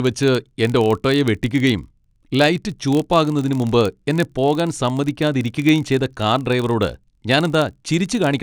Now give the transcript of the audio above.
വച്ച് എന്റെ ഓട്ടോയെ വെട്ടിക്കുകയും, ലൈറ്റ് ചുവപ്പാകുന്നതിന് മുമ്പ് എന്നെ പോകാൻ സമ്മതിക്കാതിരിക്കുകയും ചെയ്ത കാർ ഡ്രൈവറോട് ഞാനെന്താ ചിരിച്ചുകാണിക്കണോ?